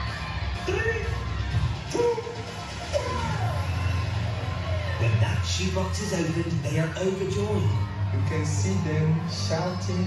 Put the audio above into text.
Three, two, one. When that shoebox is opened, they are overjoyed. You can see them shouting,